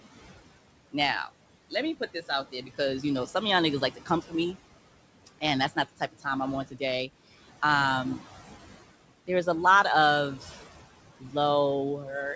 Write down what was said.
Now, let me put this out there because you know some of y'all niggas like to come for me, and that's not the type of time I'm on today. Um, there's a lot of lower